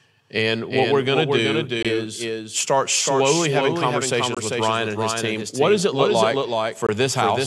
And what we're going to do is start slowly having conversations with Ryan and his team. What does it look like for this house